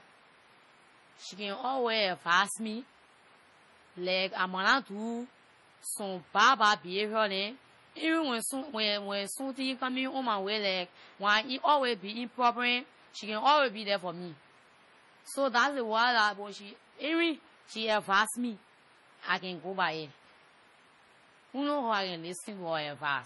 she can always advice me like I mon nah do some bad bad behavior dem; even when som- when- when something coming on my way, like wen I in- I always be in problem, she can always be there for me. So that's the reason wen she even she advice me I can go by it- only her I can listen to her advice.